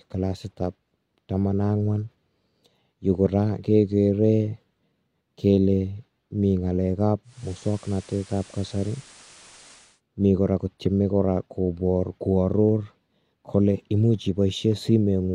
clasitab taman ak angwan yu kora kekere kele mi ngalekab musoknotetab kasari mi kora kotyeme kora koaror kole imuch iboisie simengung